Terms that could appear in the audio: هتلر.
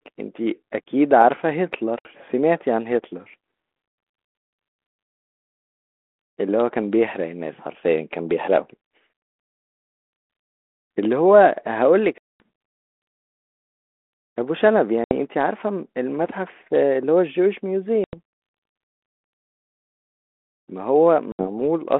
انت اكيد عارفة هتلر سمعتي عن هتلر اللي هو كان بيحرق الناس حرفيا كان بيحرقهم اللي هو هقول لك ابو شنب يعني انت عارفة م- المتحف آه، اللي هو الجويش ميوزيوم ما هو معمول